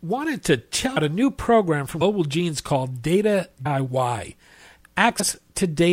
wanted to tell a new program from Global Genes called Data DIY. Access to